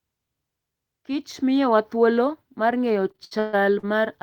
Kich miyowa thuolo mar ng'eyo chal mar